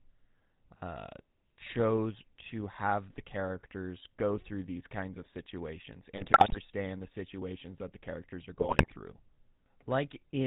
uh, chose to have the characters go through these kinds of situations and to understand the situations that the characters are going through. Like